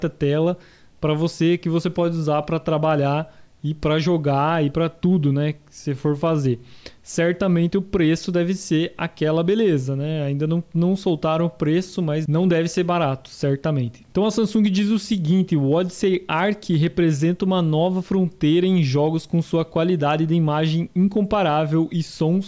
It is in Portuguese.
tela para você que você pode usar para trabalhar e para jogar e para tudo, né, que você for fazer certamente o preço deve ser aquela beleza, né? Ainda não, não soltaram o preço, mas não deve ser barato, certamente. Então a Samsung diz o seguinte: o Odyssey Arc representa uma nova fronteira em jogos com sua qualidade de imagem incomparável e som